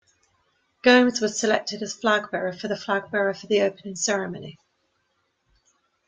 Gomes was selected as flag bearer for the flag bearer for the opening ceremony.